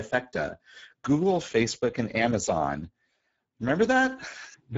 Trifecta Google, Facebook, and Amazon. Remember that?